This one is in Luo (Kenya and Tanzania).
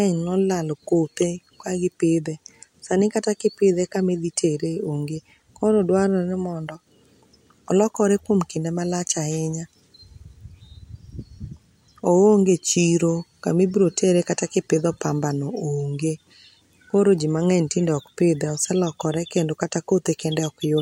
nolalo kothe ka gi pidhe sani kata ki pidhe kama idhi tere oonge koro dwarore mondo olokore kuom kinde malach ahinya. Oonge echiro kama ibiro tere kata kipidho pambano onge. Koro ji mang'eny tinde ok pidhe oselokore kendo kata kothe kende ok